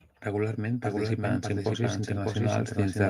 Regularment participa en simposis internacionals dins de les